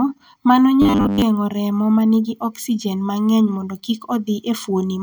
mano nyalo geng�o remo ma nigi oksijen mang�eny mondo kik odhi e fuoni